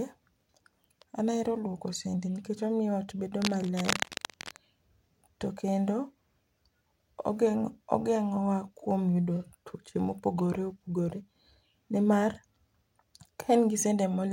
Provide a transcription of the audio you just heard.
An ahero luoko sende nikech omiyo ot bedo maler, to kendo ogeng'o ogeng'owa kuom yudo tuoche mopogore opogore nimar ka in gi sande molil